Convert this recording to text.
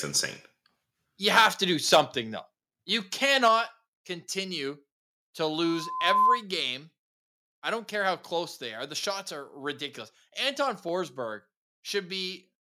insane. You have to do something, though. You cannot continue to lose every game. I don't care how close they are. The shots are ridiculous. Anton Forsberg should be,